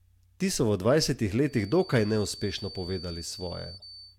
Ti so v dvajsetih letih dokaj neuspešno povedali svoje.